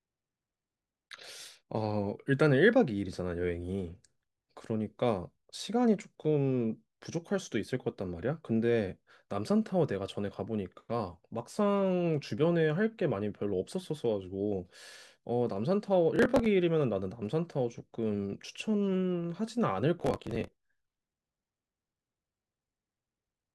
어, 일단은 1박 2일이잖아, 여행이. 그러니까 시간이 조금 부족할 수도 있을 것 같단 말이야. 근데 남산타워 내가 전에 가보니까 막상 주변에 할 게 많이 별로 없었어가지고 어, 남산타워 1박 2일이면 나는 남산타워 조금 추천하지는 않을 것 같긴 해.